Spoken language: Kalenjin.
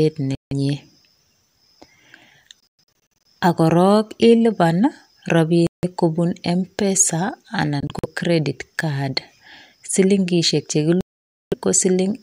nemie ak korok ilipan rapinik kobun m-pesa anan ko credit card. Silinkishek chekiliponi, ko siling